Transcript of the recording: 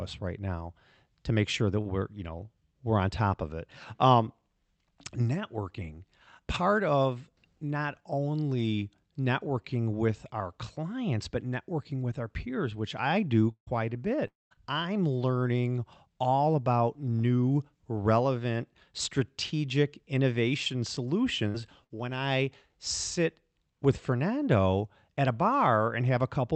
us right now to make sure that we're you know we're on top of it um, networking part of not only networking with our clients, but networking with our peers, which I do quite a bit. I'm learning all about new, relevant, strategic innovation solutions when I sit with Fernando at a bar and have a couple